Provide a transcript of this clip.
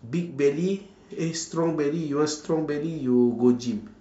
big belly eh strong belly you want strong belly you go gym